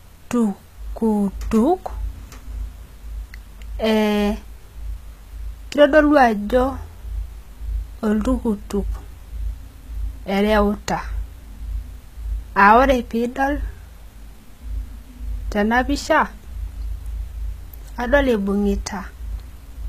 loltukutuk kitodolu ajo oltukutuk oreuta aa ore pidol tenapisha adolta ibungita